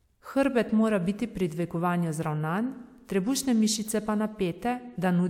Hrbet mora biti pri dvigovanju zravnan, trebušne mišice pa napete, da